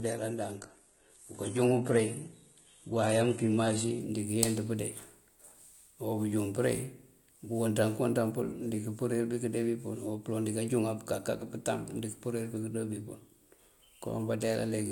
báandeela ndank. Buko juŋu përe, waye mëënkub maagí mëëndí kayenţ pëënde. Onjúŋ përe, këëwanţa, këëwanţáapël mëëndi këëpurir bíinkëëndeebíipël. Pëloŋ dí káanjúŋáa a pëkak pëtamb digëëpurir bíinkëëndobíipël. Kon báandeela leegí